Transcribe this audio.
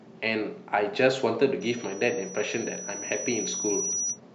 and I just wanted to give my dad impression that I'm happy in school